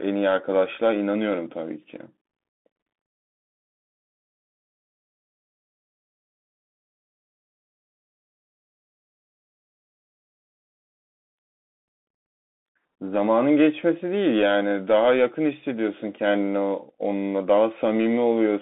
e, en iyi arkadaşlığa inanıyorum tabii ki. Zamanın geçmesi değil yani daha yakın hissediyorsun kendini o- onunla daha samimi